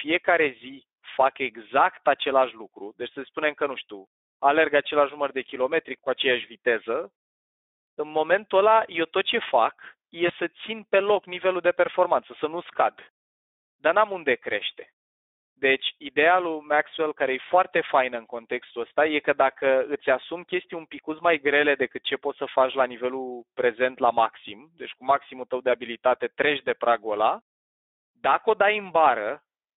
fiecare zi fac exact același lucru, deci să spunem că, nu știu, alerg același număr de kilometri cu aceeași viteză, în momentul ăla eu tot ce fac e să țin pe loc nivelul de performanță, să nu scad. Dar n-am unde crește. Deci, idealul Maxwell, care e foarte fain în contextul ăsta, e că dacă îți asumi chestii un picuț mai grele decât ce poți să faci la nivelul prezent la maxim, deci cu maximul tău de abilitate treci de pragul ăla, dacă o dai în bară,